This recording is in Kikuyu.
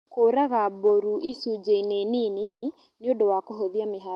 Kũraga mbũru icunjĩ -inĩ nini nĩũndũ wa kũhũthia